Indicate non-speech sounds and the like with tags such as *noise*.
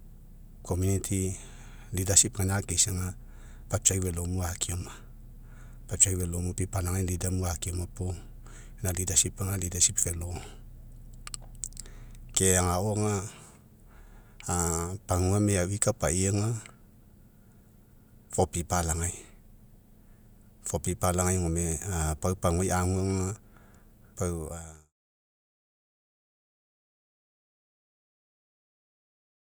*unintelligible* gaina akeisa ga, papiau velomu akeoma, papiau velomu, pipalagau lidamu akeoma, puo, ga *unintelligible* ga *unintelligible* velo. Ke agao ga, *hesitation* pagua meaui ikapai aga fopipalagai, fopipalagai gome *hesitation* pau paguai agu aga, pau a *unintelligible* aga eakaikia alogaina *unintelligible*